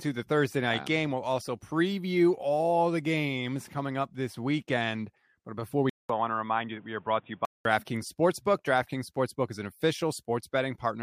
the Thursday night yeah. game. We'll also preview all the games coming up this weekend. But before we do, I want to remind you that we are brought to you by DraftKings Sportsbook. DraftKings Sportsbook is an official sports betting partner